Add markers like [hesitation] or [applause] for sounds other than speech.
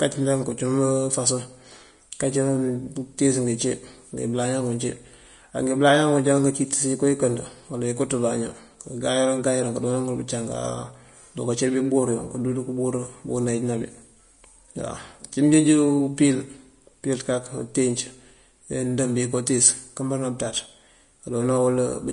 ajá ngëncum fason, ngënkac ingenkac ngëëntiisëngun ací ngíibëlayaŋ ngun ací. A ngíbëlayaŋ ngun aja ngëroŋ ngëncibiikëna ngiigayël gayëlin ngëëndana bëcangaa undúká cí umbi buuri uler uwí umbúuri unk uneenj. [hesitation] uncí mëënjeenj upil ka itenc indëëmb yi kootiis kaankëmbëlin ná pëţaţ, undoonayël